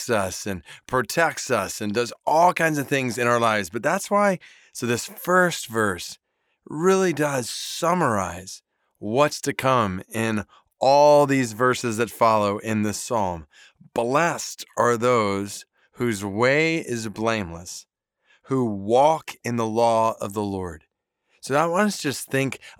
us and protects us and does all kinds of things in our lives. But that's why, so this first verse really does summarize what's to come in all these verses that follow in this psalm. Blessed are those whose way is blameless, who walk in the law of the Lord. So I want us to just think